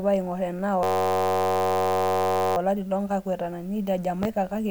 apa aing'or enaa olari lolakwetani le Jamaika kake